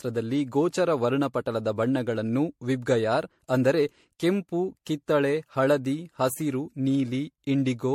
ಗೋಚರ ವರ್ಣಪಟಲದ ಬಣ್ಣಗಳನ್ನು ವಿಬ್ಗಯಾರ್, ಅಂದರೆ ಕೆಂಪು, ಕಿತ್ತಳೆ ,ಹಳದಿ ,ಹಸಿರು, ನೀಲಿ, ಇಂಡಿಗೊ,